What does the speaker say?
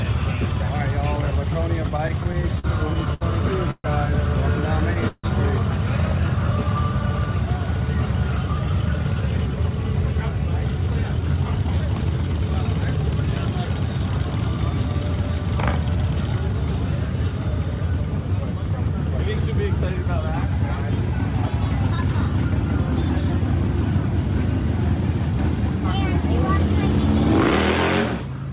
Alright y'all, Laconia Bike Week. 2022 guys.